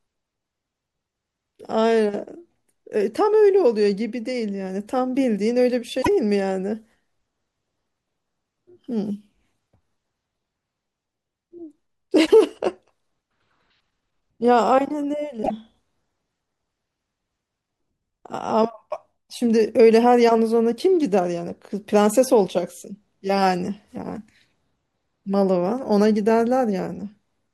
Aynen. E, tam öyle oluyor gibi değil yani. Tam bildiğin öyle bir şey değil mi yani? Hı. Ya aynen öyle. A- Şimdi öyle her yalnız ona kim gider yani? Kız- Prenses olacaksın. Yani, yani malı var. Ona giderler yani.